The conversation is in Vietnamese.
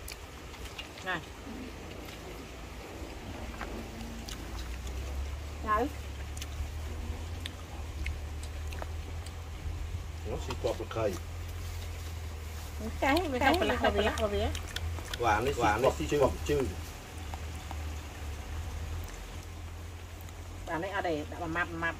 này đấy nó xịt quạt là cây cái mình phải lạ vào vía và nó xịt quạt trừ và nó ở đây đã mập mập